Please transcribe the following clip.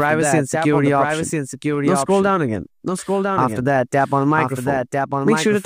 that, tap on the Privacy and Security option. Now scroll down again. After that, tap on Microphone.